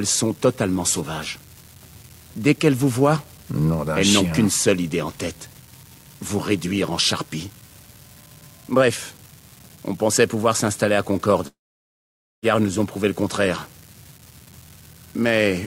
sont totalement sauvages. Dès qu'elles vous voient, elles n'ont qu'une seule idée en tête. Vous réduire en charpie Bref, on pensait pouvoir s'installer à Concorde, pillards nous ont prouvé le contraire. Mais